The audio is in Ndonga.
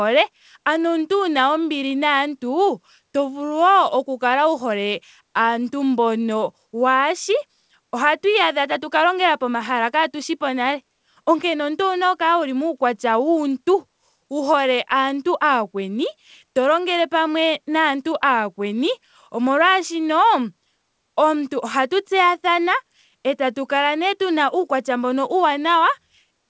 ano omuntu wuna ombili naantu. to vulu wo oku kala wu hole aantu mbono waaheshi. Ohatu ka iyadha tatu ka longela pomahala kaatushi po nale. onkene omuntu owuna oku kala muukwatya wuuntu. wu hole aantu aakweni. to longele pamwe naantu aakweni. omolwaashoka omuntu ohatu tseyathana. etatu kala nee tuna uukwatya mbono uuwanawa.